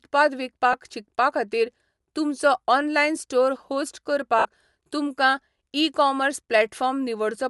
उत्पाद विकपाक शकपा खातीर, तुमचो ऑनलायन स्टोर होस्ट करपाक तुमकां ई कॉमर्स प्लॅटफॉर्म निवडचो